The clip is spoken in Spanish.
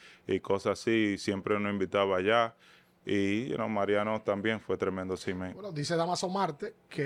y cosas así, siempre nos invitaba allá, y Mariano también fue tremendo cimento. Bueno, dice Damaso Marte